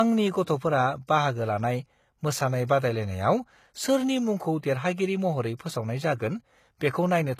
आंनि गथ'फोरा बाहागो लानाय मोसानाय बादायलायनायाव सोरनि मुंखौ देरहागिरि महरै फोसावनाय जागोन, बेखौ नायनो